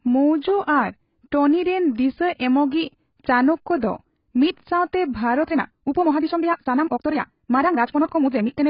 ᱢᱚᱣᱡᱚ ᱟᱨ ᱴᱱᱤ ᱨᱮᱱ ᱫᱤᱥᱟᱹ ᱮᱢᱚᱜᱤᱪ ᱪᱟᱱᱠᱚ ᱫᱚ ᱢᱤᱫ ᱥᱟᱣᱛᱮ ᱵᱷᱟᱨᱚᱛ ᱨᱮᱱᱟᱜ ᱩᱯᱢᱚᱦᱟᱫᱤᱥᱚᱢ ᱨᱮᱭᱟᱜ ᱥᱟᱱᱟᱢ ᱚᱠᱛᱚ ᱨᱮᱭᱟᱜ ᱢᱟᱨᱟᱝ ᱨᱟᱡᱯᱚᱱᱚᱛ ᱠᱚ ᱢᱩᱫᱽᱨᱮ ᱢᱤᱫᱴᱮᱱ ᱮ